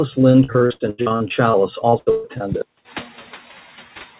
Lyndhurst and John Challis also attended among other cast members.